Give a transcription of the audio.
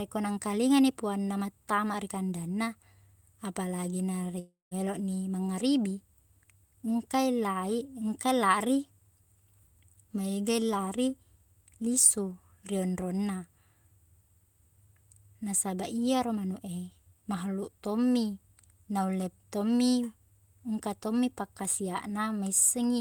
narekko nangkelingani puangna mattama ri kandangna apalagi narekko meloni mangaribi engkai laiq- engkai lari- maegai lari lisu ri onrongna nasaba iyaro manuq e makhluk tommi naulle tommi- engka tommi pakkasiakna meissengngi